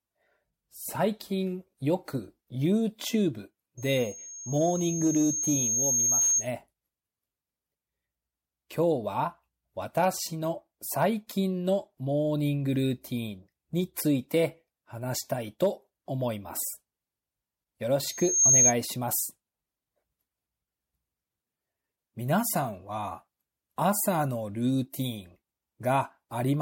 最近よく YouTube でモーニングルーティーンを見ますね。今日は私の最近のモーニングルーティーンについて話したいと思います。よろしくお願いします。皆さんは朝のルーティーンがありま